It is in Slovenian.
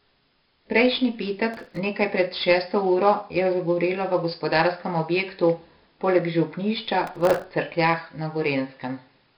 Prejšnji petek nekaj pred šesto uro je zagorelo v gospodarskem objektu poleg župnišča v Cerkljah na Gorenjskem.